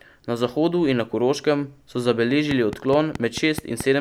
Na zahodu in na Koroškem so zabeležili odklon med šest in sedem